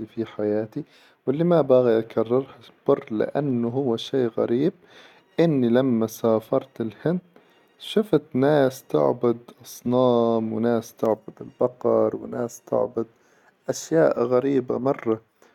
لي في حياتي وإللي ما أبغي أكررها لأن هو شي غريب إني لما سافرت الهند شفت ناس تعبد أصنام، وناس تعبد البقر، وناس تعبد أشياء غريبة مرة،